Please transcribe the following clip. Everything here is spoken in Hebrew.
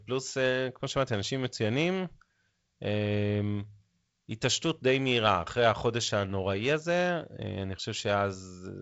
פלוס, אה, כמו שאמרתי, אנשים מצוינים. התעשתות די מהירה, אחרי החודש הנוראי הזה, אני חושב שאז